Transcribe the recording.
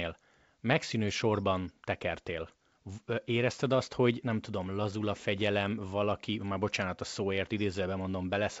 megszűnő sorban tekertél. Érezted azt, hogy nem tudom, lazul a fegyelem, valaki, már bocsánat a szóért, idézőben mondom, beleszarik